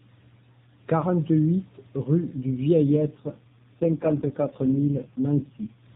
quarante-huit rue du Vieil Aître, cinquante-quatre mille Nancy